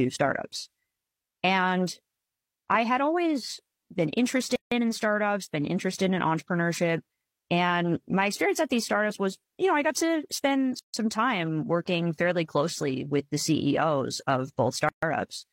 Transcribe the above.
two startups. And I had always been interested in startups, been interested in entrepreneurship. And my experience at these startups was, you know, I got to spend some time working fairly closely with the CEOs of both startups.